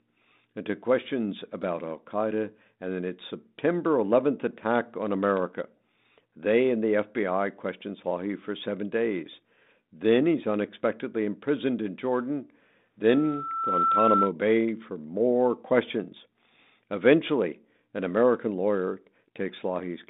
and to questions about Al Qaeda and then its September 11th attack on America. They and the FBI question Slahi for seven days. Then he's unexpectedly imprisoned in Jordan, then Guantanamo Bay for more questions. Eventually, an American lawyer takes Slahi's